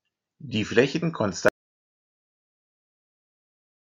Die Flächen konstanten